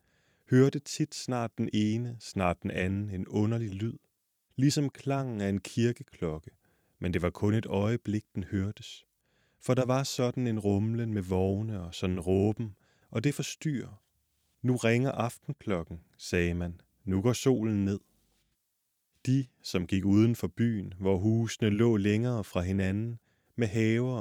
hørte tit snart den ene, snart den anden en underlig lyd, ligesom klangen af en kirkeklokke, men det var kun et øjeblik, den hørtes. For der var sådan en rumlen med vogne og sådan råben, og det forstyrrer. Nu ringer aftenklokken, sagde man. Nu går solen ned. De, som gik uden for byen, hvor husene lå længere fra hinanden, med haver